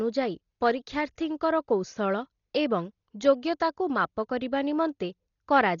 ଅନୁଯାୟୀ ପରୀକ୍ଷାର୍ଥୀଙ୍କର କୌଶଳ ଏବଂ ଯୋଗ୍ୟତାକୁ ମାପ କରିବା ନିମନ୍ତେ କରାଯାଏ